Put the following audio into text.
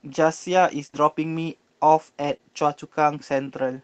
Jasiah is dropping me off at Choa Chu Kang Central